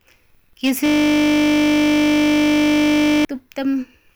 Kisirchi tuptem